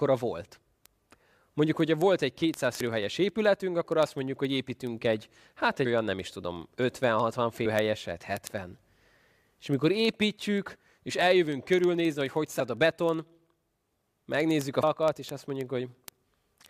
volt. Mondjuk, hogyha volt egy 200 férőhelyes épületünk, akkor azt mondjuk, hogy építünk egy, hát egy olyan, nem is tudom, 50-60 férőhelyeset, 70. És amikor építjük, és eljövünk körülnézni, hogy hogy szárad a beton, megnézzük a falakat, és azt mondjuk, hogy